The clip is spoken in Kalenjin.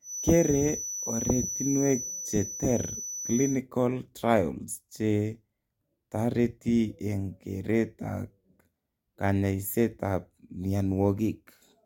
kere oretinwek che ter clinical trials che tareti eng keret ak kanyaiseet ab mianwogik